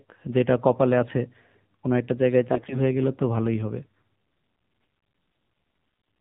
যেটা কপালে আছে কোনো একটা জায়গায় চাকরি হয়ে গেলে তো ভালোই হবে